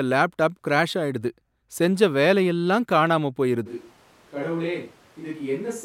Laptop crash ஆயிடுது, செஞ்ச வேலையெல்லாம் காணாமப் போயிருது. கடவுளே! இதுக்கு என்ன